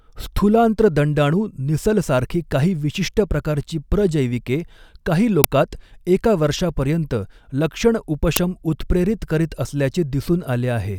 स्थूलांत्र दंडाणू निसलसारखी काही विशिष्ट प्रकारची प्रजैविके, काही लोकात एका वर्षापर्यंत लक्षण उपशम उत्प्रेरित करीत असल्याचे दिसून आले आहे.